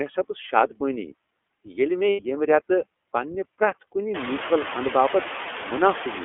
سپز شادمٲنی ییٚلہ مےٚ ییٚمہ ریتہٕ پنٛنہ پرٛیتھ کنہ میوچول فنڈٕ باپت منافہ